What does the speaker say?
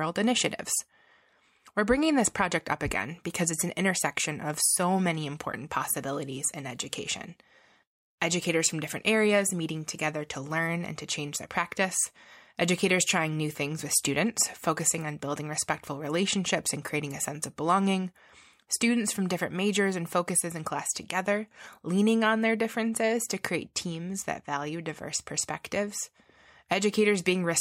world initiatives. We're bringing this project up again because it's an intersection of so many important possibilities in education educators from different areas meeting together to learn and to change their practice, educators trying new things with students, focusing on building respectful relationships and creating a sense of belonging, students from different majors and focuses in class together, leaning on their differences to create teams that value diverse perspectives. Educators being